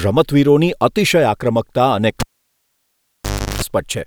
રમતવીરોની અતિશય આક્રમકતા અને બિનશોભાસ્પદ છે.